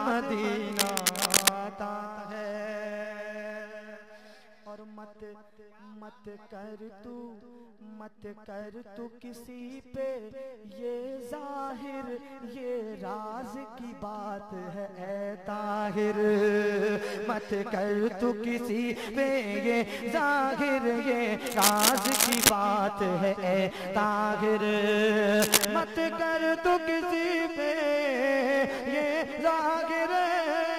Medina और मत मत कर तू मत कर तू किसी पे ये जाहिर ये राज की बात है ए ताहिर मत कर तू किसी पे ये जाहिर ये राज की बात है ए ताहिर मत कर तू किसी पे ये जाहिर